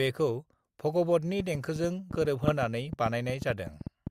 बेखौ भगवतनि देंखोजों गोरोबहोनानै बानायनाय जादों।